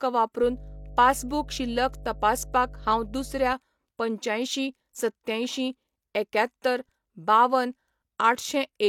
वापरून पासबुक शिल्लक तपासपाक हांव दुसऱ्या पंच्यांयशीं संत्त्यांयशीं एक्यात्तर बावन आठशें